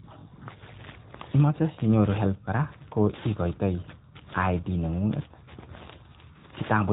imoche inyoru HELB kora igoitoi ID neng'ung'et kitambulisho